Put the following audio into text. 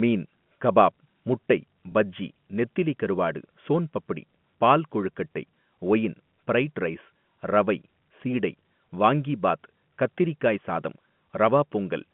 மீன் kebab முட்டை பஜ்ஜி நெத்திலி கருவாடு ஸோன் பப்டி பால் கொழுக்கட்டை ஒயின் ப்ரைட் ரைஸ் ரவை சீடை வாங்கீ பாத் கத்திரிக்காய் சாதம் ரவா பொங்கல்